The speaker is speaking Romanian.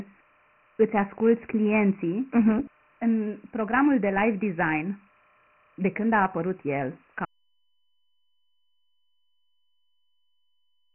îți asculți clienții uh-huh. în programul de live design, de când a apărut el ca astăzi,